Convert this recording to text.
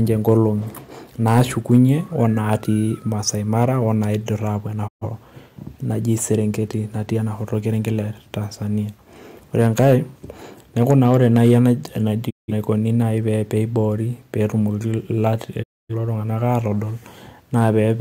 ninche nkolong'i nashukunye onatii Maasai Mara neaku na aidura apuo inashoto naji serenketi natii endaalo orkerenket le tanzania ore enkae neaku ore nai enaikuni na peiboripetumoki kulotunganak adol na pepiki